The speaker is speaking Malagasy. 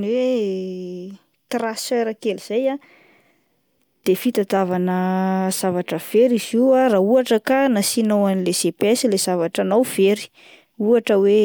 hoe traceur kely izay ah, de fitdiavana zavatra very izy io raha ohatra ka nasianao ilay GPS ilay zavatra anao very, ohatra hoe